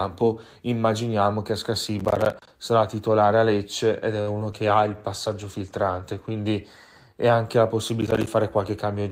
campo. Immaginiamo che Ascasibar sarà titolare a Lecce ed è uno che ha il passaggio filtrante, quindi è anche la possibilità di fare qualche cambio